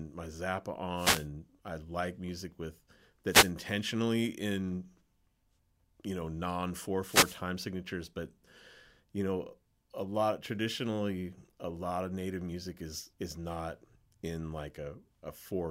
my Zappa on, and I like music with that's intentionally in you know non four four time signatures, but you know a lot traditionally a lot of native music is is not in like a a four